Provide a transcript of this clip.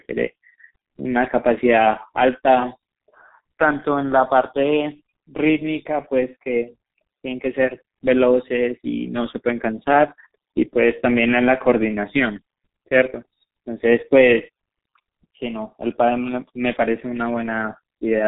requiere una capacidad alta, tanto en la parte rítmica, pues que tienen que ser veloces y no se pueden cansar, y pues también en la coordinación, ¿cierto? Entonces, pues, sí, no, el pádel me parece una buena idea